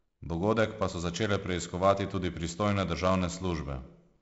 Dogodek pa so začele preiskovati tudi pristojne državne službe.